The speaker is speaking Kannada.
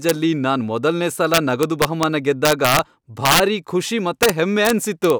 ಕಾಲೇಜಲ್ಲಿ ನಾನ್ ಮೊದಲ್ನೇ ಸಲ ನಗದು ಬಹುಮಾನ ಗೆದ್ದಾಗ ಭಾರೀ ಖುಷಿ ಮತ್ತೆ ಹೆಮ್ಮೆ ಅನ್ಸಿತ್ತು.